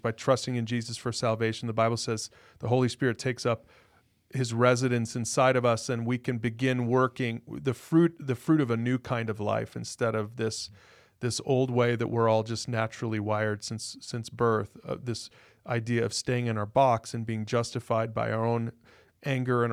by trusting in Jesus for salvation, the Bible says the Holy Spirit takes up his residence inside of us and we can begin working the fruit the fruit of a new kind of life instead of this this old way that we're all just naturally wired since since birth uh, this idea of staying in our box and being justified by our own anger and